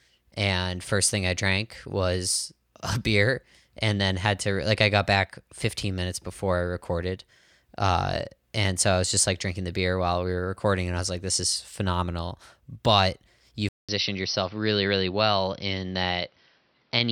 and first thing I drank was a beer, and then had to like I got back 15 minutes before I recorded, uh, and so I was just like drinking the beer while we were recording, and I was like, this is phenomenal. But you've positioned yourself really, really well in that